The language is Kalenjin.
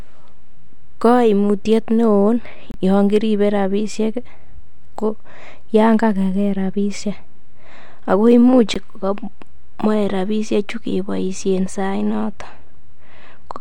Kaimutyet neo yon kiribe rabisiek ko anan kogage rabisiek ako Imuch komoe rabisiechu keboisien sainaton ko